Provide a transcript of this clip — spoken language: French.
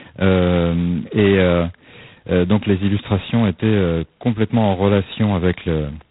et donc les illustrations étaient complètement en relation avec le,